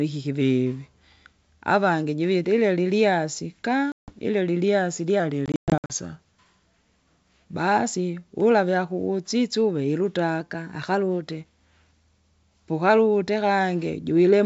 iki kivivi, avangi jivite ile lilyasi kaa! ilyo liyasi lyalya lyasa, baasi ula vyakuwusise uve ilutaka akalute. Pokalute akangi juilima